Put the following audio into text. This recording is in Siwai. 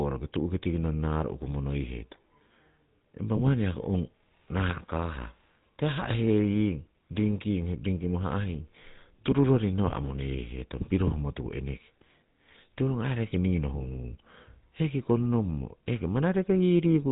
hiya tiki tiwo nong naarukuyu monoihetong. Impa manni yaki ong naa' kahah, tiko a'heying ringkimo a'hing toruroring nawa' monoiheton pirohmo tuku eneke. Tiwongori ningii nohungung, ong yaki konnongmo aii manareko yii riku